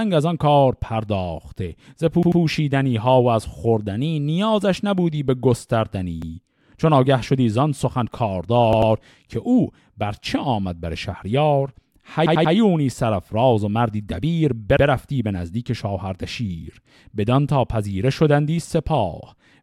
از آن کار پرداخته ز پوشیدنی ها و از خوردنی نیازش نبودی به گستردنی چون آگه شدی زان سخن کاردار که او بر چه آمد بر شهریار حیونی سرفراز و مردی دبیر برفتی به نزدیک شاهردشیر بدان تا پذیره شدندی سپاه